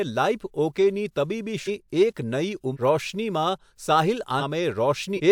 life ઓકેની તબીબી શ્રેણી એક નયી રોશનીમાં સાહિલ સામે રોશની,